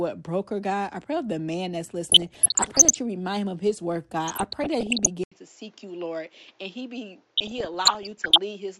what broke her, God. I pray of the man that's listening. I pray that you remind him of his worth, God. I pray that he begin to seek you, Lord, and he be and he allow you to lead his